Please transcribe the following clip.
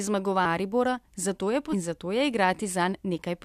zmagovalna Maribora, zato je in zato je igrati zanj nekaj